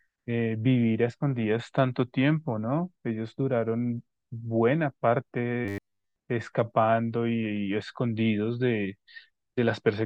eh, vivir a escondidas tanto tiempo, ¿no? Ellos duraron buena parte escapando y, y escondidos de, de las